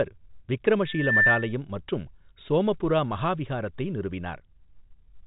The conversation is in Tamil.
விக்ரமஷீல மடாலயம் மற்றும் சோமபுரா மஹாவிஹாரத்தை நிறுவினார்.